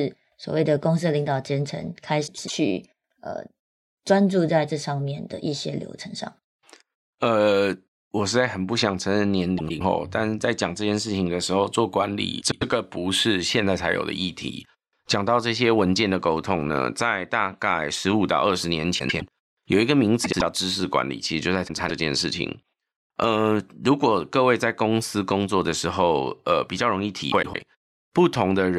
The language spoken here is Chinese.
所谓的公司的领导阶层开始去呃专注在这上面的一些流程上。呃，我实在很不想承认年龄哦，但是在讲这件事情的时候，做管理这个不是现在才有的议题。讲到这些文件的沟通呢，在大概十五到二十年前，有一个名词叫知识管理，其实就在谈这件事情。呃，如果各位在公司工作的时候，呃，比较容易体会，不同的